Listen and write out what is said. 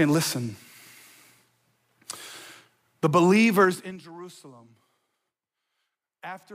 saying, listen, the believers in Jerusalem, after